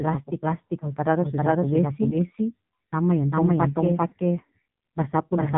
susapu plastik kalo tarada susapu besi sama yang tong pake basapu dalam